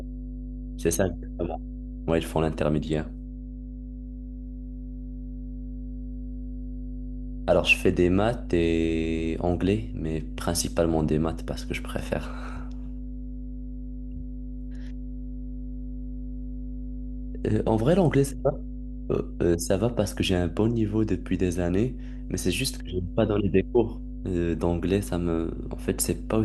c'est ça exactement ouais ils font l'intermédiaire alors je fais des maths et anglais mais principalement des maths parce que je préfère Euh, en vrai l'anglais ça va Euh, euh, ça va parce que j'ai un bon niveau depuis des années mais c'est juste que j'aime pas donner des cours euh, d'anglais ça me en fait c'est pas